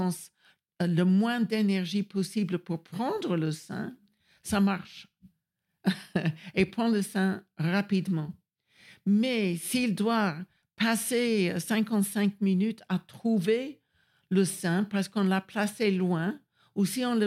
euh, le moins d'énergie possible pour prendre le sein, ça marche. et prend le sein rapidement. Mais s'il doit passer 55 euh, minutes à trouver le sein parce qu'on l'a placé loin, ou si on le